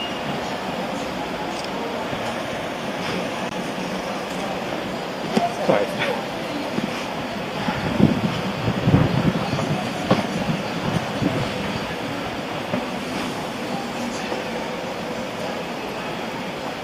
Sorry.